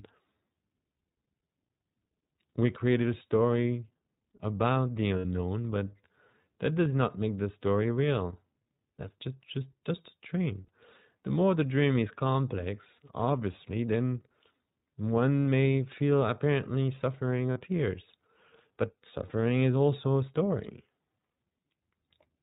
we created a story about the unknown but that does not make the story real that's just just just a dream the more the dream is complex obviously then one may feel apparently suffering appears but suffering is also a story